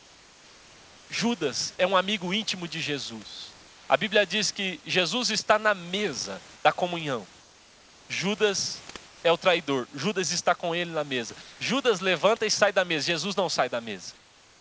Judas é um amigo íntimo de Jesus. A Bíblia diz que Jesus está na mesa da comunhão. Judas é o traidor, Judas está com ele na mesa. Judas levanta e sai da mesa, Jesus não sai da mesa.